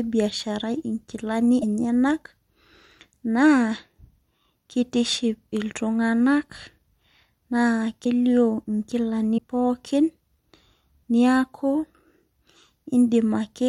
biashara i nkilani enyenak naa kitiship iltung'anak naa kelio inkilani pookin niaku indim ake